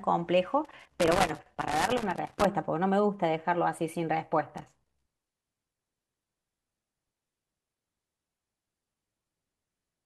complejo, pero bueno, para darle una respuesta, porque no me gusta dejarlo así sin respuestas.